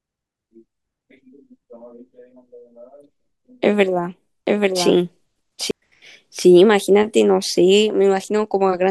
Es verdad, sí. Sí, imagínate, no sé, me imagino como a